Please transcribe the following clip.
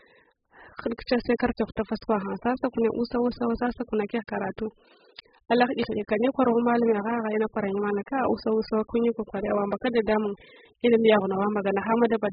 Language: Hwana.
ghid kucha sekarfe hulafa sukogha hang sasakunne uswa usawa sasakunne kegh karat uala ghuriks ghu’ika nuwi korawun mallume aha’ aha ins kwarayi mallum kai usawa usawa kunyi kokari awambaka ɗaɗamung ilimiya ghung maganahangma dabadar